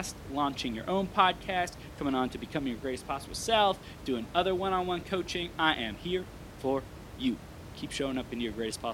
launching your own podcast, coming on to becoming your greatest possible self, doing other one on one coaching. I am here for you. Keep showing up into your greatest possible